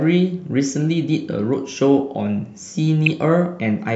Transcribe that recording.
library recently did a roadshow on Xi Ni Er and